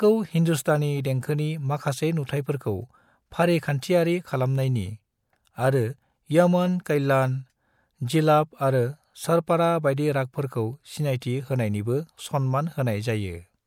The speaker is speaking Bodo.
हिन्दुस्तानी देंखोनि माखासे नुथायफोरखौ फारिखानथियारि खालामनायनि, आरो यमन कल्याण, जिलाफ आरो सरपाड़ा बायदि रागफोरखौ सिनायथि होनायनिबो सनमान होनाय जायो।